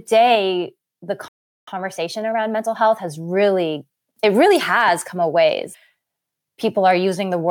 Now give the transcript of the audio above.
today, the conversation around mental health has really, it really has come a ways people are using the